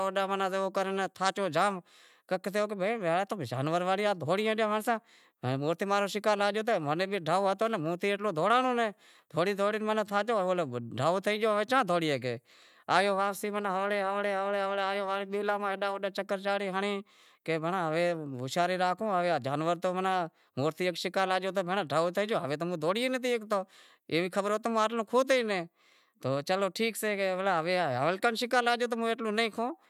ہوڈاں تھاچیو جام کنک تھیو کہ ہوے زانور دہوڑی گیا بھینڑساں موہر ماں رو شیکار لاگیو تو، موں نیں بھی ڈھو ہتو ایتلو دہوڑانڑو نے، دہوڑی دہوڑی تھاچو ڈھو تھے گیو چاں دہوڑیئے آیو، واپسی کہ ہونرے ہنورے کہ بیلاں ماں ہیڈاں ہوڈاں کہ چکر چاری ہنڑی کہ ہوے ہوشیاری راکھوں کہ جانور تو بھینڑاں موہرتی ہیک شیکار لاگیو تو ہےہے بھینڑاں ڈھو تھئی گیو ہوے تو موں دہوڑی ئی نتھی شگھتو ایوی شبر ہوئے تو ماں کھاوتو ئی نتھی تو چلو ٹھیک سئے، ہیکولہ شیکار لاگو تو مہں نہیں کھائوں،